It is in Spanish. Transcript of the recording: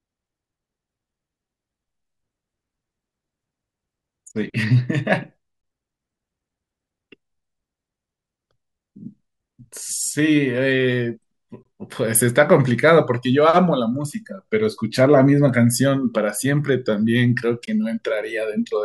Sí. Sí, eh, pues está complicado porque yo amo la música, pero escuchar la misma canción para siempre también creo que no entraría dentro